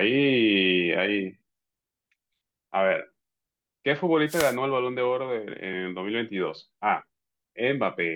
Ahí, ahí. A ver, ¿Qué futbolista ganó el Balón de Oro de- en el 2022? A. Mbappé.